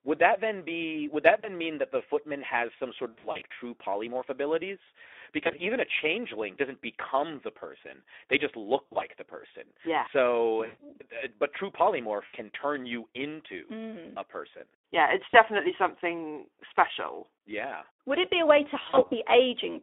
Would that then be would that then mean that the footman has some sort of like true polymorph abilities? Because even a changeling doesn't become the person. They just look like the person. Yeah. So but true polymorph can turn you into mm. a person. Yeah, it's definitely something special. Yeah. Would it be a way to halt the aging